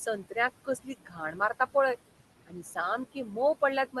संत्र्यांक कसली घाण मारता पळय आनी सामकीं मोंव पडल्यात